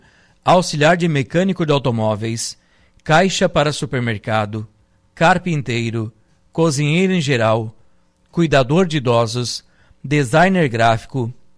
auxiliar de mecânico de automóveis, caixa para supermercado, carpinteiro, cozinheiro em geral, cuidador de idosos, designer gráfico,